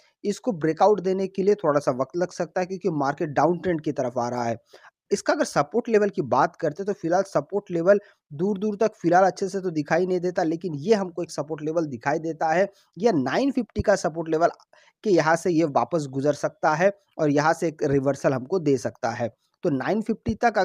इसको ब्रेकआउट देने के लिए थोड़ा सा वक्त लग सकता है क्योंकि मार्केट डाउन ट्रेंड की तरफ आ रहा है इसका अगर सपोर्ट लेवल की बात करते तो फिलहाल सपोर्ट लेवल दूर दूर तक फिलहाल अच्छे से तो दिखाई नहीं देता लेकिन ये हमको एक सपोर्ट लेवल दिखाई देता है यह 950 का सपोर्ट लेवल के यहाँ से ये वापस गुजर सकता है और यहाँ से एक रिवर्सल हमको दे सकता है तो 950 तक